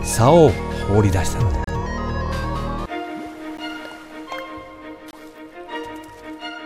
き竿を放り出したのだ